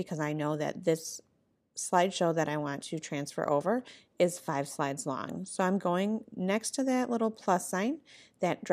because I know that this slideshow that I want to transfer over is five slides long. So I'm going next to that little plus sign, that